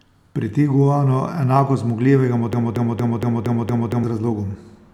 Pri tiguanu enako zmogljivega z razlogom.